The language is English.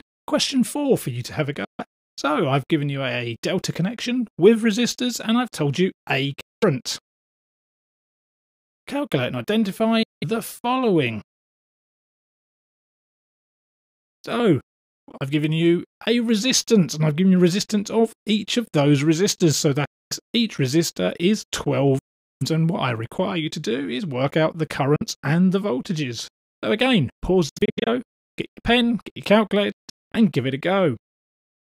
Question 4 for you to have a go at. So I've given you a delta connection with resistors and I've told you a current calculate and identify the following. So, I've given you a resistance, and I've given you resistance of each of those resistors. So that is, each resistor is 12 and what I require you to do is work out the currents and the voltages. So again, pause the video, get your pen, get your calculator, and give it a go.